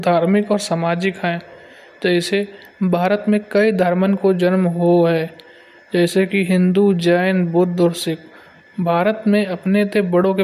धार्मिक और सामाजिक है। जैसे भारत में कई धर्मों को जन्म हुआ है। जैसो की हिन्दू, जैन बौद्ध और सिख। भारत में अपने दा बड़ों के